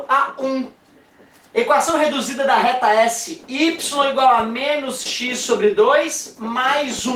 a 1. Equação reduzida da reta S, y igual a menos x sobre 2 mais